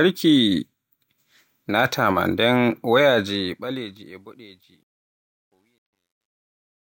lamtarki wataama, nden wayaaji ɓaleji e bodeji